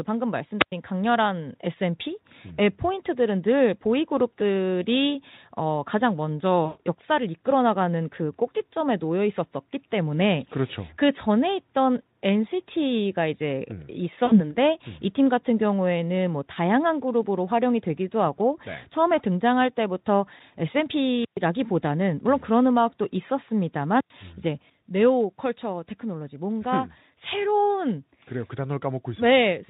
방금 말씀드린 강렬한 SMP의 음. 포인트들은 늘 보이그룹들이 어 가장 먼저 역사를 이끌어 나가는 그 꼭지점에 놓여 있었었기 때문에 그렇죠. 그 전에 있던 NCT가 이제 음. 있었는데 음. 이팀 같은 경우에는 뭐 다양한 그룹으로 활용이 되기도 하고 네. 처음에 등장할 때부터 S&P라기보다는 물론 음. 그런 음악도 있었습니다만 이제 네오 컬처 테크놀로지 뭔가 흠. 새로운 그래요 그 단어를 까먹고 있었어요. 네, 네.